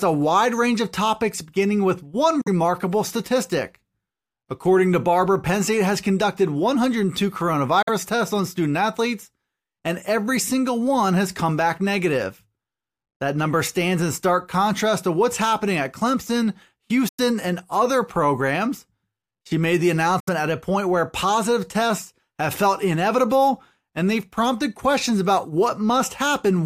a wide range of topics, beginning with one remarkable statistic. According to Barbour, Penn State has conducted 102 coronavirus tests on student athletes, and every single one has come back negative. That number stands in stark contrast to what's happening at Clemson, Houston, and other programs she made the announcement at a point where positive tests have felt inevitable and they've prompted questions about what must happen